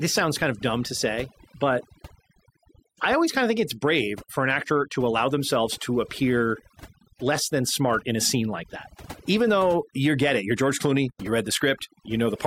this sounds kind of dumb to say, but I always kind of think it's brave for an actor to allow themselves to appear less than smart in a scene like that. Even though you get it, you're George Clooney, you read the script, you know the